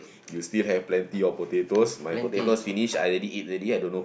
you still have plenty of potatoes my potatoes finish I already eat already I don't know